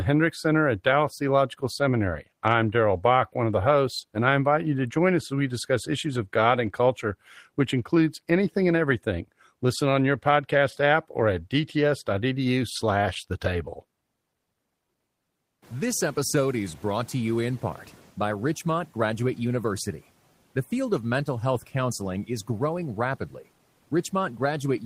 Hendricks Center at Dallas Theological Seminary. I'm Darrell Bock, one of the hosts, and I invite you to join us as we discuss issues of God and culture, which includes anything and everything. Listen on your podcast app or at dts.edu slash the table. This episode is brought to you in part by Richmond Graduate University. The field of mental health counseling is growing rapidly Richmond Graduate